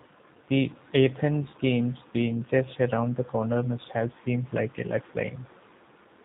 The Athens games being just around the corner must have seemed like a lifeline.